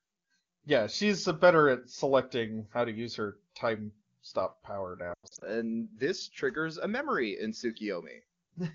yeah, she's better at selecting how to use her time stop power now. So. And this triggers a memory in Tsukiyomi.